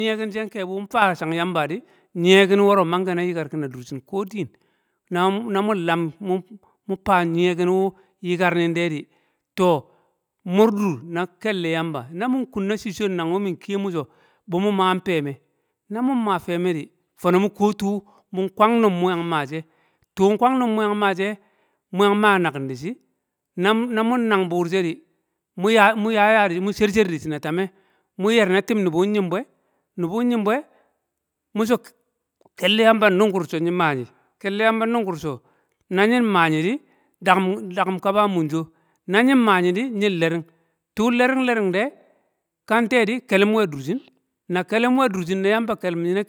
shenil she inkebuwu nfa chag yamba di, mnyiye ki woro mage a yikar ki a durshin ko din na- na mun lam mu- mu fa nyiye kin wu yikar nin de di to, mudur na kelle yamba, na mun kun na cicco di nang wu min kiye mi so bu mu maa nfeme, mun ma feme di, fono mu kuwo tu nkwang mum mu yag maa she tuu nkwang num mu yang ma she, mu yag ma nakin di shi na mun- na mun nang buur she di, mu ya- mu yaya mu she- sher dishi a tame, mu yer na tib niba nyin bu e nibu nyim bu e mu so kelle yamba nungur so nyi ma nyi kelle yamba nungur so na nyim maa nyidi dakum dakum kaba mwe mun so na nyim ma nyi di nyin lering, tuun lering lering de ka nte di, kelum nwe durshin, na kelum nwe durshin na kelum nwe durshin na yamba kelum nyine